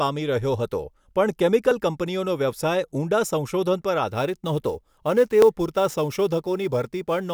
પામી રહ્યો હતો પણ કેમિકલ કંપનીઓનો વ્યવસાય ઊંડા સંશોધન પર આધારિત નહોતો અને તેઓ પૂરતા સંશોધકોની ભરતી પણ